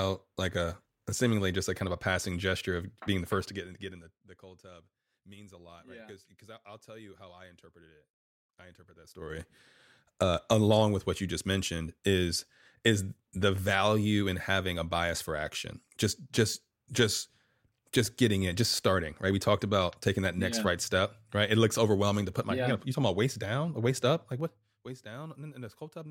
how like a seemingly just like kind of a passing gesture of being the first to get in, get in the, the cold tub means a lot, right? Because yeah. because I'll tell you how I interpreted it. I interpret that story uh, along with what you just mentioned is is the value in having a bias for action. Just just just just getting in, just starting, right? We talked about taking that next yeah. right step, right? It looks overwhelming to put my, yeah. you know, you talking about waist down or waist up? Like what? Waist down and, and this cold tub?